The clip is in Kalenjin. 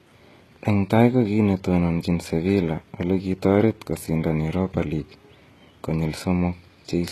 En tai kokinetononchin Seville ole kitoret kosindan Europa League konyil somok che